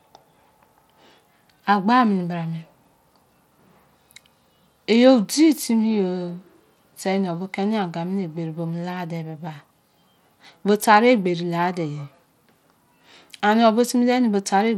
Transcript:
sai me-fame beh